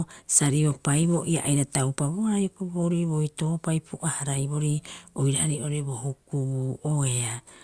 sa riopaiboo ia aira taupabohara hioko'i boorii boitoopai pu'a- haraiborii oiraarei oo'ore bo hukubuu'oea.